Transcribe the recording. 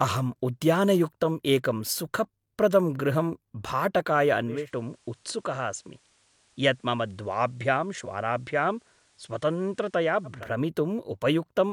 अहम् उद्यानयुक्तं एकं सुखप्रदं गृहम् भाटकाय अन्वेष्टुं उत्सुकः अस्मि, यत् मम द्वाभ्यां श्वानाभ्यां स्वतन्त्रतया भ्रमितुम् उपयुक्तम्